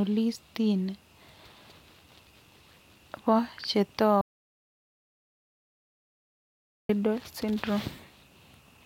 listini bo chetogu Liddle syndrome